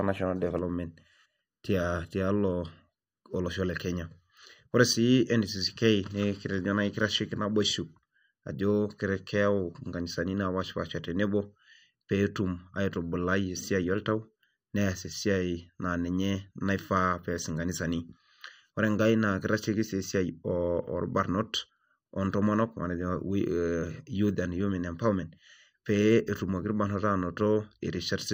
national development tialo, olosho le Kenya .ore sii ncck, kitasheki naboisho ajo, keyau nkanisani naapashipaasha tenebo, peetum aitubulai esiai oltau, nees esiai naa ninye naifaa pees nkanisani, ore enkae naa kitasheki sii esiai olbarnot ontomok. Pee, etumoki ilbarnot aanoto irishat